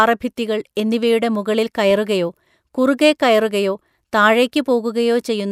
പാറഭിത്തികൾ എന്നിവയുടെ മുകളിൽ കയറുകയോ, കുറുകെ കയറുകയോ, താഴേക്കു പോകുകയോ ചെയ്യുന്ന